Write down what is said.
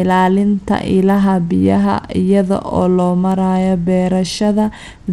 ilaalinta ilaha biyaha iyada oo loo marayo beerashada